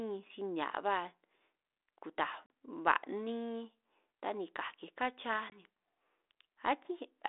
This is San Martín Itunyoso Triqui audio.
si nihia' ba kutaj, ba'nin tanikaj kej kán chaaj ni